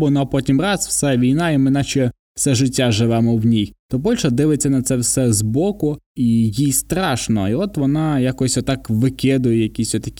ну, а потім раз, все війна, і ми наче все життя живемо в ній. То Польща дивиться на це все збоку, і їй страшно. І от вона якось отак викидує якісь такі